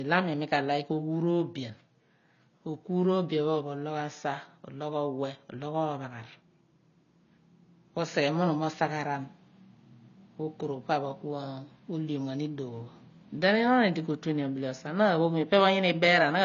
elo aami mi ka like oghum oobian okuum oobian phon pho ologh asa ologh oweh ologh ophaghar ku osighe munum osagharan ku okorogh pa pho oleom ghan ulowo pho then inion uli ko tue ni obile osa na aphogh mo ipe pho ina i/beeraar na